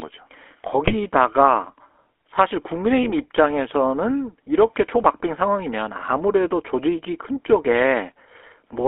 거죠. 거기다가 사실 국민의힘 입장에서는 이렇게 초박빙 상황이면 아무래도 조직이 큰 쪽에